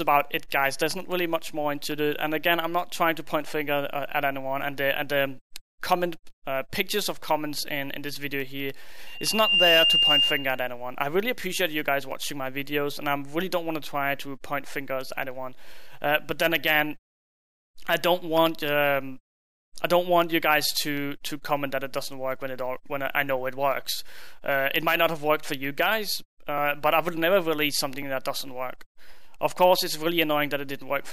about it guys there's not really much more into it and again I'm not trying to point finger uh, at anyone and the, uh, and the um, comment uh, pictures of comments in, in this video here. It's not there to point finger at anyone. I really appreciate you guys watching my videos and I really don't want to try to point fingers at anyone. Uh, but then again, I don't want um, I don't want you guys to to comment that it doesn't work when it all, when I know it works. Uh, it might not have worked for you guys, uh, but I would never release something that doesn't work. Of course, it's really annoying that it didn't work for